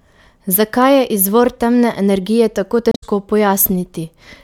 Zakaj je izvor temne energije tako težko pojasniti?